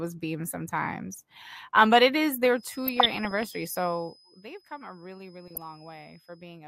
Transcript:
was Beam sometimes. Um, but it is their two year anniversary, so they've come a really, really long way for being